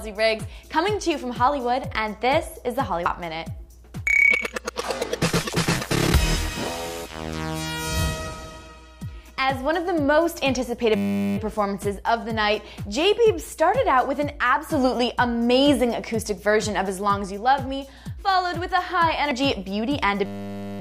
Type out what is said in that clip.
Briggs, coming to you from Hollywood, and this is the Hollywire Hot Minute. As one of the most anticipated performances of the night, J-Biebs started out with an absolutely amazing acoustic version of As Long As You Love Me, followed with a high-energy Beauty and a